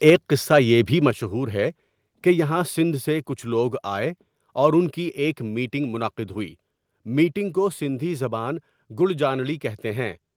ایک قصہ یہ بھی مشہور ھے کہ یہاں سندھ سے کچھ لوگ آۓ اور اُن کی ایک میٹنگ منعقد ہوئی میٹنگ کو سندھی زبان گڈجانڑی کہتے ھیں